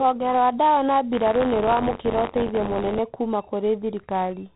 Rũhonge rwa dawa na mbirarũ nĩrwamũkĩra ũteithio mũnene kũũma kũri thirikari